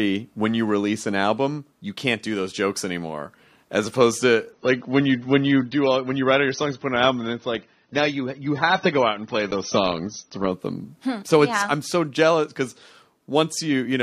when you release an album, you can't do those jokes anymore. As opposed to like when you when you do all when you write all your songs and put an album, and it's like now you you have to go out and play those songs to promote them. Hmm, so it's yeah. I'm so jealous because once you you